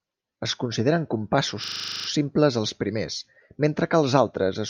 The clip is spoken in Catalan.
Es consideren compassos simples els primers, mentre que els altres es